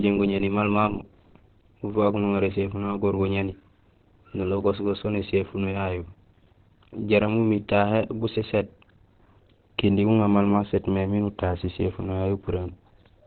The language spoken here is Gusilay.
guñéni maal mamu ufaak nuŋaar éséfuno yayu nugoor guñéni nulogoos go sén éséfuno yayu jaraam imi tahé gusését kinding uŋa maal masét mé miin utaas éséfuno yayu upuréén